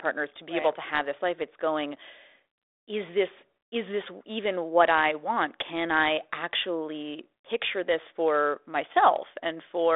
partners to be right. able to have this life. It's going, is this is this even what I want? Can I actually picture this for myself and for